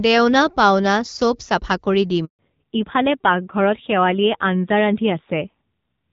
দেওনা পাওনা সব চাফা কৰি দিম ইফালে পাকঘৰত শেৱালিয়ে আঞ্জা ৰান্ধি আছে